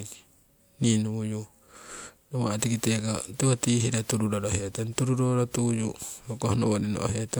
nii nuyu. nawa' tiki teko tiwo tihiro turu rorohetong. Tururoro tuyu ho koh nowori no'hetong